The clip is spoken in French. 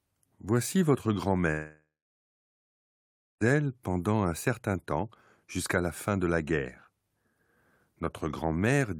Voici votre grand-mère. elle pendant un certain temps jusqu'à la fin de la guerre. Notre grand-mère